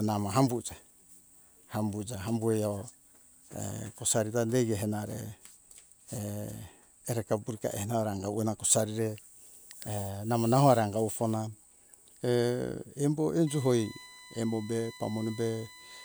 utunama hambuto hambuta hambuio kosarida deihe henare ere kapurukaie nau ranga uena kosare namo nau rango fona embo ejohoe embo be pamone be